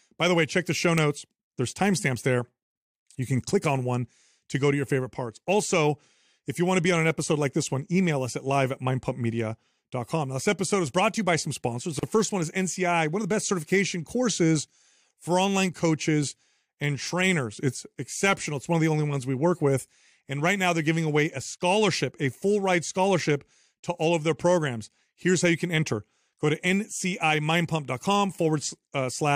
By the way, check the show notes. There's timestamps there. You can click on one to go to your favorite parts. Also, if you want to be on an episode like this one, email us at live at mindpumpmedia.com. Now, this episode is brought to you by some sponsors. The first one is NCI, one of the best certification courses for online coaches and trainers. It's exceptional. It's one of the only ones we work with. And right now, they're giving away a scholarship, a full ride scholarship to all of their programs. Here's how you can enter Go to ncimindpump.com forward uh, slash